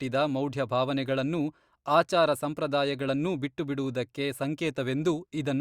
ಮೌಢ್ಯ ಭಾವನೆಗಳನ್ನೂ ಆಚಾರ ಸಂಪ್ರದಾಯಗಳನ್ನೂ ಬಿಟ್ಟುಬಿಡುವುದಕ್ಕೆ ಸಂಕೇತವೆಂದೂ ಇದನ್ನು